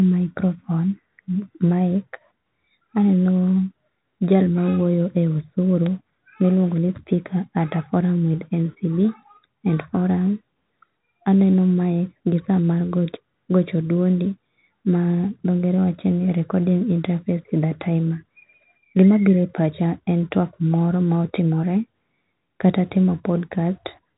microphone, mic, aneno jal ma wuoyo e osuru miluongo ni speaker at a forum with NCB and forum. Aneno mic gi saa mar gocho duondi ma dho ngere luongo ni recording interface with a timer. Gima biro e pacha en twak moro motimore kata timo [sc]podcast